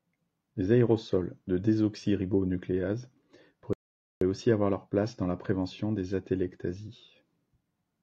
Les aérosols de désoxyribonucléase pourraient aussi avoir leur place dans la prévention des atélectasies.